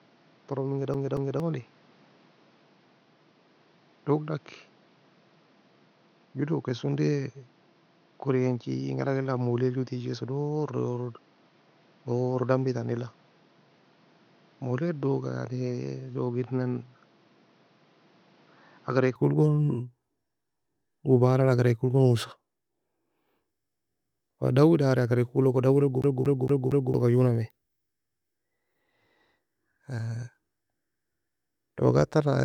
taron menga goni dougdaki joe dougkes onday korengi engalila molae joe teagi kes doro. Doro dambi tani la. Molae dogane yani doginan agre eko lo gone gubara agre eko lo usan Dawi dary agre eko log dawei log douga joe namie Dogata